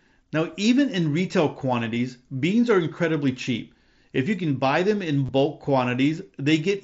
Now, even in retail quantities, beans are incredibly cheap. If you can buy them in bulk quantities, they get